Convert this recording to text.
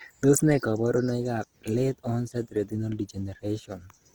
Tos nee koborunoikab Late onset retinal degeneration?